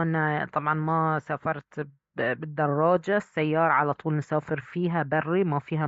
انا طبعا ما سافرت بالدراجة، السيارة على طول نسافر فيها بري مافيها